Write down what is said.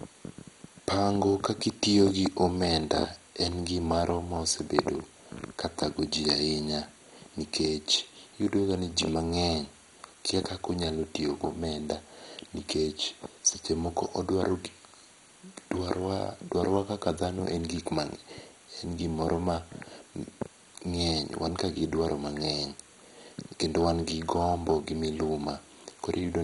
Pango kaka itiyo gi omenda en gi m oro ma osebedo ka thago ji ahinya nikech iyudo ga ni ji mang'eny kia kaka itiyo gi omenda nikech seche moko odwaro gik, dwaro kaka dhano en ga gi moro mang'eny, wan ga gi dwaro mang'eny kendo wan gi gombo gi miluma koro iyudo